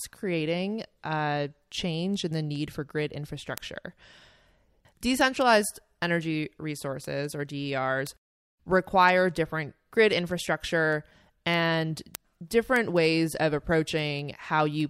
creating a change in the need for grid infrastructure. Decentralized energy resources, or DERs, require different grid infrastructure and different ways of approaching how you